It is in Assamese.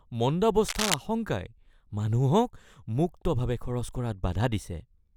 মন্দাৱস্থাৰ আশংকাই মানুহক মুক্তভাৱে খৰচ কৰাত বাধা দিছে